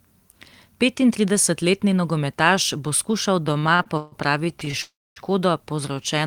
Petintridesetletni nogometaš bo skušal doma popraviti škodo, povzročeno